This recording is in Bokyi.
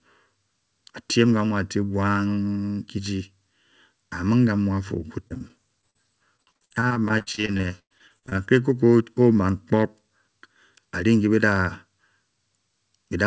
wahouong anyen otan kamu amachi ame nei cocoa oman pkork ame ake bera